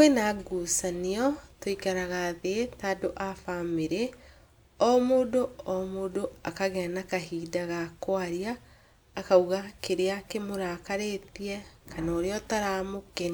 kwĩna ngucanio tũikaraga thĩ ta andũ a bamĩrĩ, o mũndũ o mũndũ akagĩa na kahinda ga kwaria, akauga kĩrĩa kĩmũrakarĩte, kana ũrĩa ũtaramũkenia,